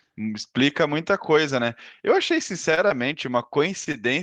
Explica muita coisa, né? Eu achei, sinceramente, uma coincidência